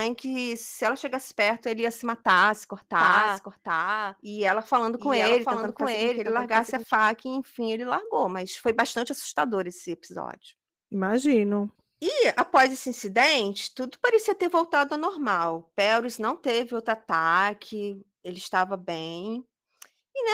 que se ela chegasse perto, ele ia se matar, se cortar. E ela falando com ele, tentando fazer com que ele largasse a faca, e enfim, ele largou. Mas foi bastante assustador esse episódio. Imagino. E após esse incidente, tudo parecia ter voltado ao normal. Pelris não teve outro ataque, ele estava bem. E